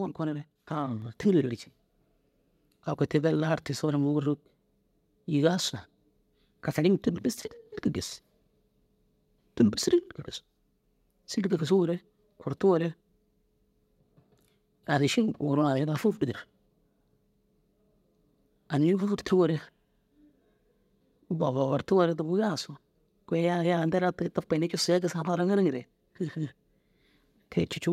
agu kôi teru lar tigisoo na mug ruk yigaa usso kasarima tûllu bêli sîrilke gis tûllu sîrilke gis sîrilke kisiŋore kurtuŋoore aniši gurug na aniši daa fûfurdir anišuu fûfurturuŋore babartuŋoore dûbu yegaa ussu kôi yega yega nterigaa tabka iniya cussuya gisigaa nufadiroo ŋaniŋire? tei cucuŋuŋo